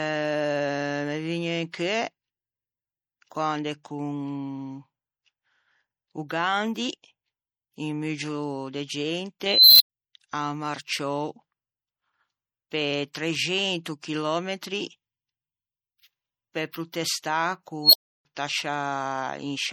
Me vëgne in cheu quande con o Gandhi un muggio de gente an marciou pe trexento chillòmetri pe protestâ contra tascia in